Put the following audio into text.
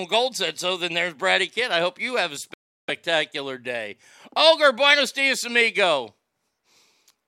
Cold said so, then there's Bratty Kid. I hope you have a spectacular day. Ogre, buenos dias, amigo.